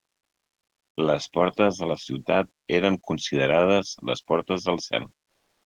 Les portes de la ciutat eren considerades les portes del cel.